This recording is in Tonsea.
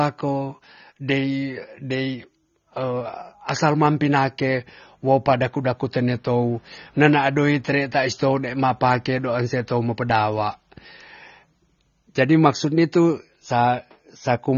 lako dei asal mam pinake wo pa daku daku tene tou nenaa doi tere tais tou de ma pake doan se tou ma pedawa jadi maksud nitu sa